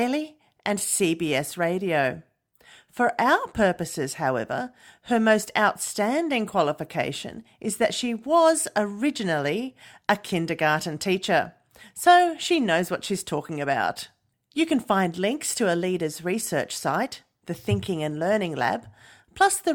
Daily, and CBS Radio. For our purposes, however, her most outstanding qualification is that she was originally a kindergarten teacher, so she knows what she's talking about. You can find links to Elida's research site, the Thinking and Learning Lab, plus the